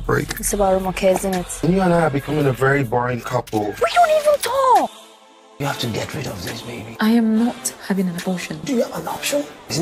break. It's about Romoke, isn't it? You and I are becoming a very boring couple. We don't even talk! You have to get rid of this baby. I am not having an abortion. Do you have an option? He's